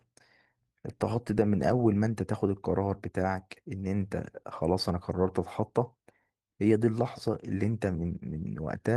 التخطي ده من أول ما أنت تاخد القرار بتاعك إن أنت خلاص أنا قررت أتخطى هي دي اللحظة اللي أنت من من وقتها